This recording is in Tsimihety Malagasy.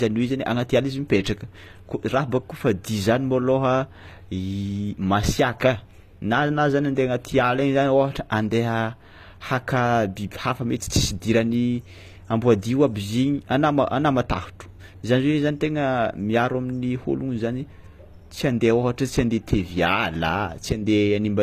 izany hoe zany agnaty ala izy mipetraka ko- raha boka kaofa dia zany malôha masiàka na anà zany andeha agnaty ala igny zany ôhatra andeha haka biby hafa mety tsisy idiran'ny ambodio aby izy igny anà ma- anà matahotro zany hoe zany tegna miaro amin'ny ôlogno zany tsy handeha ôhatra tsy handeha hitevy ala, tsy handeha hanimbanimba